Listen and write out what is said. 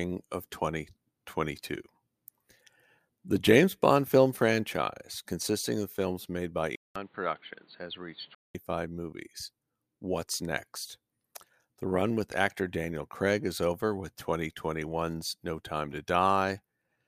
of 2022. The James Bond film franchise, consisting of films made by Eon Productions, has reached 25 movies. What's next? The run with actor Daniel Craig is over with 2021's No Time to Die,